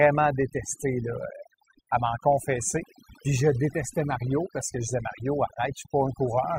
vraiment détesté, là, à m'en confesser. Puis je détestais Mario parce que je disais Mario, arrête, je suis pas un coureur,